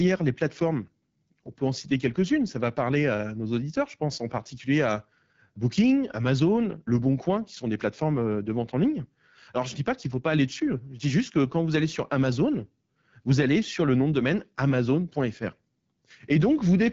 derrière les plateformes, on peut en citer quelques-unes. Ça va parler à nos auditeurs, je pense en particulier à Booking, Amazon, Le Bon Coin, qui sont des plateformes euh, de vente en ligne. Alors, je dis pas qu'il ne faut pas aller dessus. Je dis juste que quand vous allez sur Amazon, vous allez sur le nom de domaine amazon.fr. Et donc, vous